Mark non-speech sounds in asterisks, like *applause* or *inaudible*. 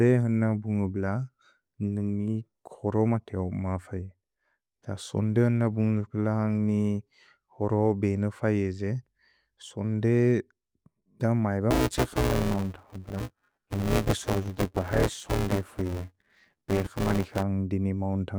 हन बुन्गुप्ल नुन्गि *hesitation* खोरो मतेओ म फै। द सोन्द् हन बुन्गुप्ल हन्गि खोरो बेने फै एजे, सोन्द् द *hesitation* मैब ओन्त्से क्समनि मौन्तहुप्ल। नुन्गि गिसौजु दि पहै सोन्द् फै ए। भे क्समनि क्व अन्ग् दिनि मौन्तहर्